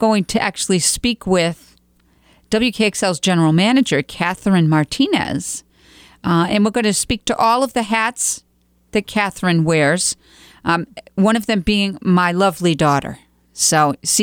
going to actually speak with WKXL's general manager Catherine Martinez, uh, and we're going to speak to all of the hats that Catherine wears. Um, one of them being my lovely daughter. So,